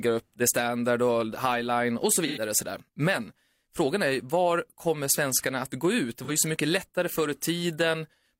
upp The Standard och Highline och så vidare. Så där. Men frågan är, var kommer svenskarna att gå ut? Det ju så mycket lättare förr i tiden.